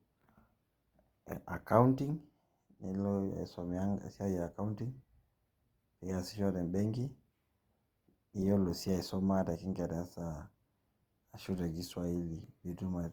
accounting, nilo aisomea esiai e accounting niaisho te mbenki, niyolo sii aisoma te kingereza ashu te kiswahili pitum